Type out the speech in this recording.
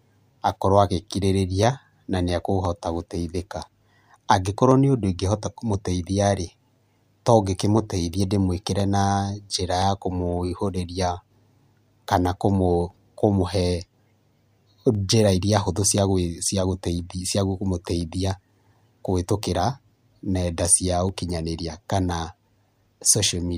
akorwo agĩkirĩrĩria naniekuhota gũteithĩka. Angĩkorwo nĩ ũndũ ingĩhota kũmũteithia-rĩ tongĩkĩmũteithie ndĩmwĩkĩre na njĩra ya kũmũihũrĩria kana kũmũhe njĩra iria hũthũ cia kũmũteithia kũhĩtũkĩra nenda cia ũkinyanĩria kana social